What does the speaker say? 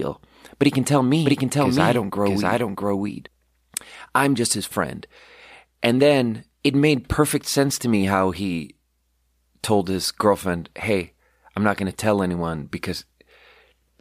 But he can tell me because I don't grow weed. I'm just his friend. And then it made perfect sense to me how he told his girlfriend, "Hey, I'm not going to tell anyone because